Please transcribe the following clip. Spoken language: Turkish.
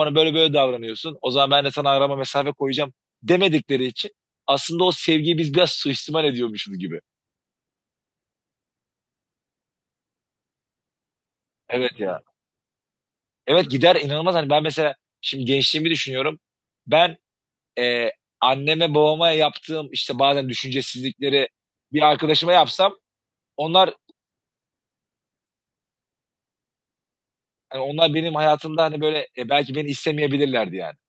bana böyle böyle davranıyorsun. O zaman ben de sana arama mesafe koyacağım demedikleri için aslında o sevgiyi biz biraz suistimal ediyormuşuz gibi. Evet ya. Evet gider inanılmaz. Hani ben mesela şimdi gençliğimi düşünüyorum. Ben e, anneme babama yaptığım işte bazen düşüncesizlikleri bir arkadaşıma yapsam onlar hani onlar benim hayatımda hani böyle e, belki beni istemeyebilirlerdi yani.